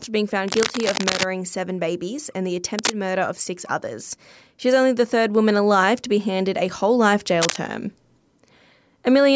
being found guilty of murdering seven babies and the attempted murder of six others. She is only the third woman alive to be handed a whole life jail term. A million